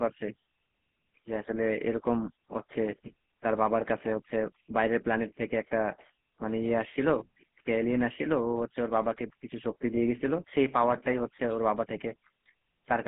পারছে যে আসলে এরকম হচ্ছে তার বাবার কাছে হচ্ছে বাইরের প্ল্যানেট থেকে একটা মানে ইয়ে আসছিল এলিয়েন আসছিল ও হচ্ছে ওর বাবাকে কিছু শক্তি দিয়ে গেছিল সেই পাওয়ারটাই হচ্ছে ওর বাবা থেকে তার